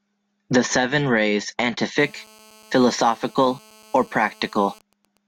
The seven rays antific, philosophical, or practical.